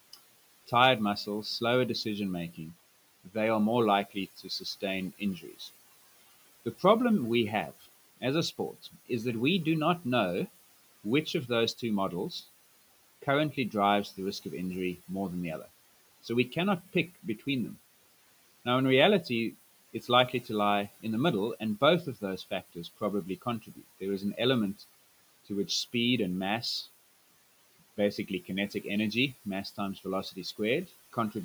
tired muscles, slower decision making, they are more likely to sustain injuries. The problem we have as a sport is that we do not know which of those two models currently drives the risk of injury more than the other. So we cannot pick between them. Now, in reality, it's likely to lie in the middle, and both of those factors probably contribute. There is an element to which speed and mass, basically kinetic energy, mass times velocity squared, contributes